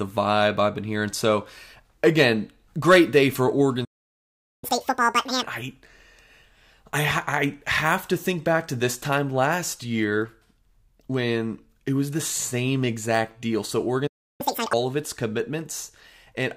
the vibe I've been hearing. So, again, great day for Oregon State football, but man, I, I, I have to think back to this time last year when it was the same exact deal. So Oregon State signed all of its commitments, and